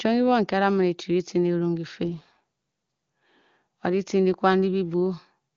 a-da man e-chi ke ditce nde dimun di-fii, wa ditce ndi-kwan n di byi buu,